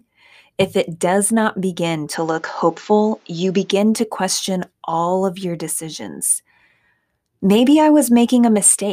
If it does not begin to look hopeful, you begin to question all of your decisions. Maybe I was making a mistake